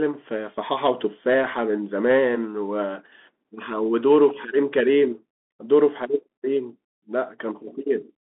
في في حاحة وتفاحة من زمان و... ودوره في حريم كريم دوره في حريم كريم لا كان خطير